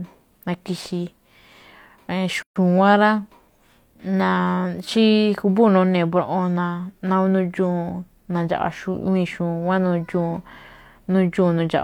naki̱xi̱i̱. Xúwán rá, xí jubúu̱n nonee̱ mbroꞌon nudxuu̱n nu̱ndxa̱ꞌwa̱ iꞌwíin xu̱wán, nudxuu̱n, nudxuu̱n nu̱ndxa̱ꞌwa̱